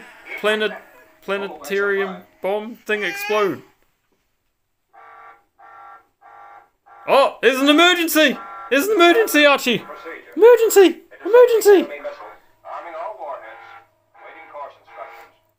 planet planetarium bomb thing explode. Oh, there's an emergency. There's an emergency, Archie. Emergency. Emergency.